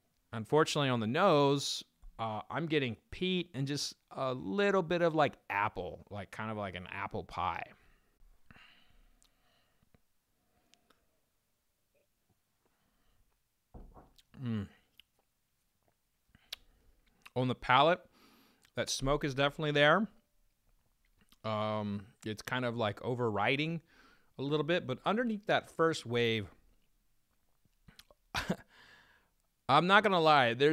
Unfortunately, on the nose, uh, I'm getting peat and just a little bit of like apple, like kind of like an apple pie. Mm. On the palate, that smoke is definitely there. Um, it's kind of like overriding a little bit, but underneath that first wave, I'm not going to lie, there's